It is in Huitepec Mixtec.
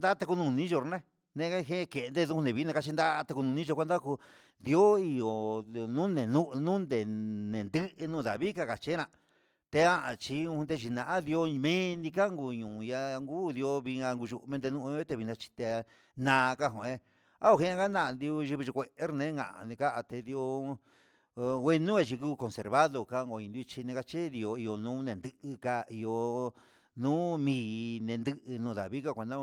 ndate yujuxni norna'a neje nikachiune nutenan nujun niu chikunta ko ndio niunune nuu nundé ndendi nikavicha katena nianchi niunde xhina ndi'ó nimen, nikannguña niuduu vinga ngunio mete'e vinachiga nakangue ajuenajian ndiu yivii nuu kué nengan ngantedi'ó ho nguenuu nganchuku conservar andugan nevichi nachedi'o nune inka tidi'ó omii ndedikan nguan nananka